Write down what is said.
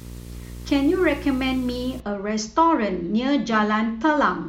can you recommend me a restaurant near Jalan Telang